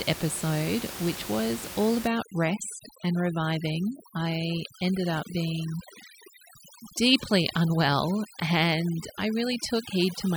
episode, which was all about rest and reviving. I ended up being deeply unwell, and I really took heed to